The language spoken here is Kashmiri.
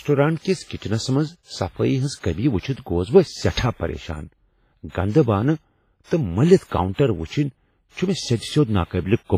ریسٹورانٹ کس کچنس منز صفایی ہنٛز کٔمی وچھِتھ گوس بہٕ سیٹھاہ پریشان۔ گندٕ بانہٕ تہٕ ملٕتۍ کاؤنٹر وٕچھن چھ سیدِ سیود ناقابل